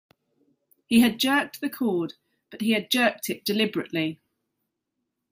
He had jerked the cord, but he had jerked it deliberately.